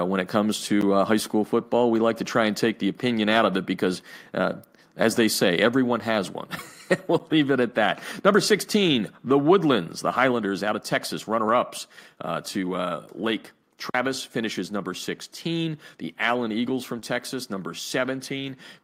when it comes to uh, high school football, we like to try and take the opinion out of it because uh, as they say, everyone has one. we'll leave it at that. Number 16, the Woodlands, the Highlanders out of Texas, runner ups uh, to uh, Lake Travis finishes number 16. The Allen Eagles from Texas, number 17.